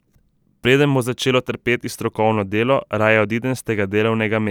Preden bo začelo trpeti strokovno delo, raje odidem s tega delovnega